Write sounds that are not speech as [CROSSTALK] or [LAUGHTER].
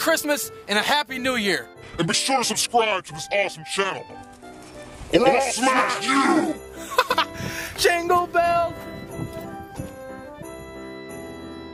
Christmas and a Happy New Year. And be sure to subscribe to this awesome channel, or I'll smash you! [LAUGHS] Jingle bells!